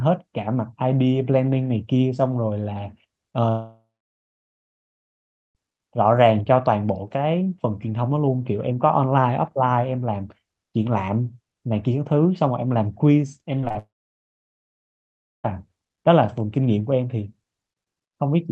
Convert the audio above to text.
hết cả mặt ID planning này kia xong rồi là ờ, rõ ràng cho toàn bộ cái phần truyền thông đó luôn kiểu em có online offline em làm triển lãm này kia các thứ xong rồi em làm quiz em làm là đó là phần kinh nghiệm của em thì không biết chị